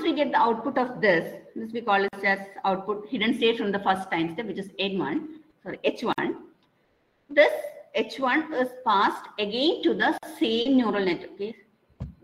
we get the output of this, this we call it as output hidden state from the first time step, which is H1, sorry, H1. This H1 is passed again to the same neural network. okay?